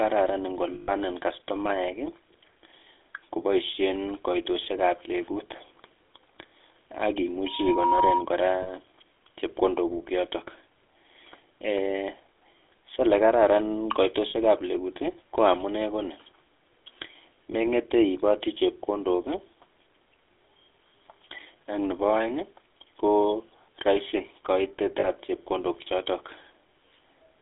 kokararan ingolipanin kastomaek kopaishen kaitoshekab legut ak imuchi ikonoren kora chepkondokuk yotok, ee salee kararn kaitoshekab kegut ko amune ko ni, meng'ete iipoti chepkondok ak nebo aeng koraisi kaitetab chepkondok choto.